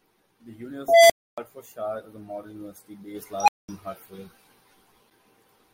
The University Hertfordshire is a modern university based largely in Hatfield.